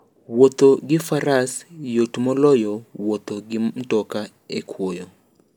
Wuotho gi faras yot moloyo wuotho gi mtoka e kwoyo.